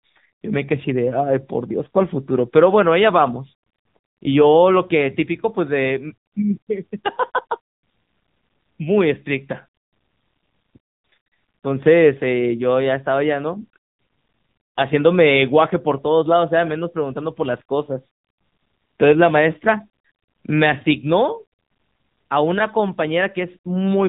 Yo me quedé así de, ay, por Dios, ¿cuál futuro? Pero bueno, allá vamos. Y yo lo que típico, pues de mm, muy estricta. Entonces, eh, yo ya estaba ya, ¿no? Haciéndome guaje por todos lados, o sea, menos preguntando por las cosas. Entonces la maestra me asignó a una compañera que es muy